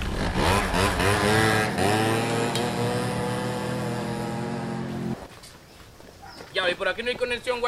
Ya, y por aquí no hay conexión